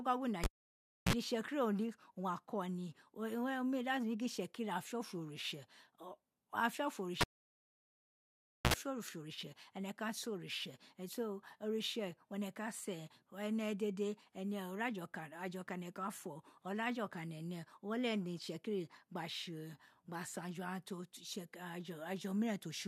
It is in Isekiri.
ni majiri ode itsekiri owu a ka ni da si ri gingin itsekiri a dẹ ọfọ oritse a fiofo oritse fi ọfọ oritse ẹne ka sẹn oritse, so oritse ẹnẹ ka sẹn, ẹnẹ dede ira ja okan aja ọkan ẹnẹ ka fọ, ọlaja ọka ẹnẹ nẹ, owun ne lẹghẹ itsekiri gba tse gba san jughan to aja omirn to